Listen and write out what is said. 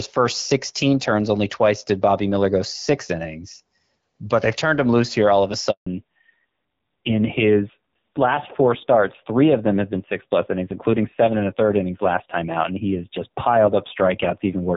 his first 16 turns, only twice did Bobby Miller go six innings, but they've turned him loose here all of a sudden. In his last four starts, three of them have been six plus innings, including seven and a third innings last time out, and he has just piled up strikeouts, even